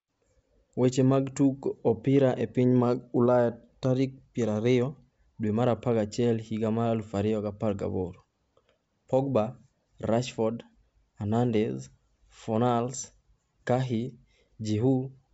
Weche mag Tugo Opira e Pinje mag Ulaya tarik ariyo tarik 20.11.2018: Pogba, Rashford, Hernandez, Fornals, Cahill, Giroud,